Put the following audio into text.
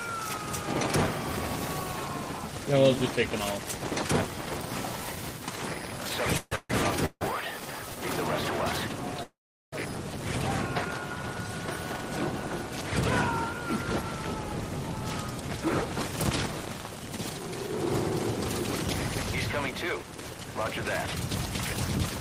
Yeah, i will just take them all. Subject on board. Leave the rest to us. He's coming too. Roger that.